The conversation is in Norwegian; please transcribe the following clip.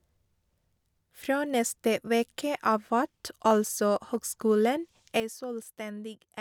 Frå neste veke av vert altså høgskulen ei sjølvstendig